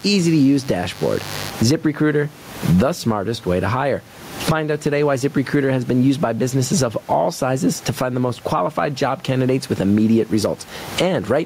easy-to-use dashboard. ZipRecruiter, the smartest way to hire. Find out today why ZipRecruiter has been used by businesses of all sizes to find the most qualified job candidates with immediate results. And right